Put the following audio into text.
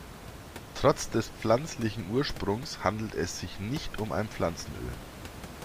Trotz des pflanzlichen Ursprungs handelt es sich nicht um ein Pflanzenöl.